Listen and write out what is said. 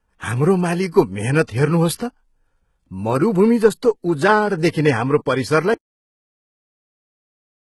हाम्रो मालीको मेहनत हेर्नुहोस् त! मरुभूमि जस्तो उजाड देखिने हाम्रो परिसरलाई